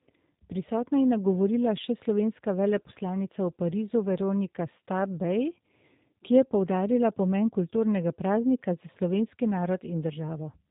Prisotne je nagovorila še slovenska veleposlanica v Parizu Veronika Stabej, ki je poudarila pomen kulturnega praznika za slovenski narod in državo.